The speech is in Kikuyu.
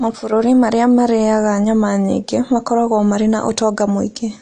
Mabũrũri marĩa marĩa marĩaga nyama nyingĩ makoragwo marĩ na ũtonga mũingĩ.